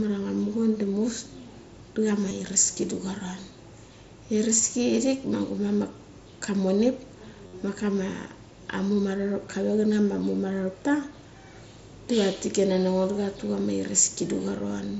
ngua mugun da muguras da kama iraski da guaron. Ireski ia irik ma gumamak kamonip kave kana kama muma ropta. Da tha we tha tikina nanga da tha tu kama ireski da guaron